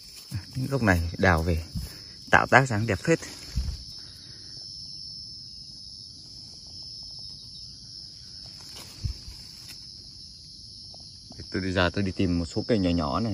những gốc này đào về tạo tác dáng đẹp phết tôi đi giờ tôi đi tìm một số cây nhỏ nhỏ này